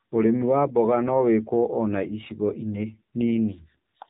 ũrĩmi wa mboga no wĩkwo ona icigo-inĩ nini.